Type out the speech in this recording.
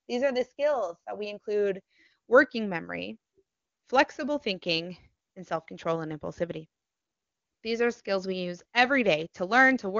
These are the skills that we include working memory, flexible thinking, and self control and impulsivity. These are skills we use every day to learn, to